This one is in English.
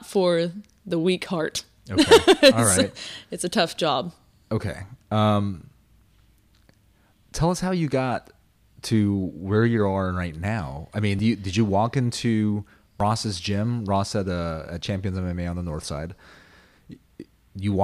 for the weak heart. Okay. All right. it's, it's a tough job. Okay. Um, tell us how you got to where you are right now. I mean, you, did you walk into Ross's gym? Ross uh, had a Champions MMA on the north side you